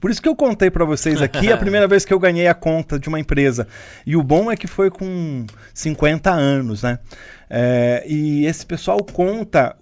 Por isso que eu contei para vocês aqui a primeira vez que eu ganhei a conta de uma empresa. E o bom é que foi com 50 anos, né? É, e esse pessoal conta